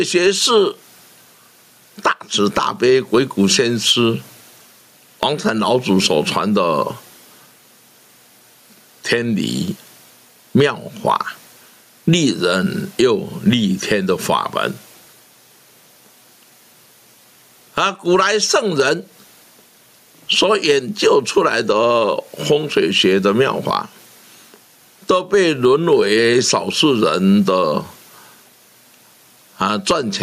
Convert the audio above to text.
学是大慈大悲鬼谷先师王禅老祖所传的天理妙法，利人又利天的法门。啊，古来圣人。所研究出来的风水学的妙法，都被沦为少数人的啊赚钱